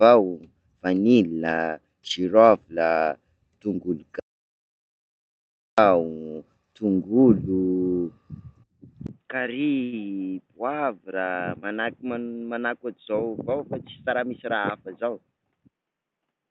avao: vanille, girofle, tongolo sakamalao, tongolo, carry, poivre, manahak manao- manahaky ohatra zao avao fa tsisy- tsa raha misy raha hafa avao.